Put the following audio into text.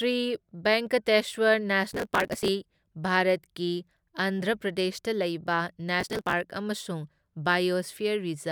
Shri Venkateswara national park ꯑꯁꯤ ꯚꯥꯔꯠꯀꯤ ꯑꯟꯙ꯭ꯔ ꯄ꯭ꯔꯗꯦꯁꯇ ꯂꯩꯕ ꯅꯦꯁꯅꯦꯜ ꯄꯥꯔꯛ ꯑꯃꯁꯨꯡ ꯕꯥꯏꯑꯣꯁꯐꯤꯌꯔ ꯔꯤꯖꯔꯕ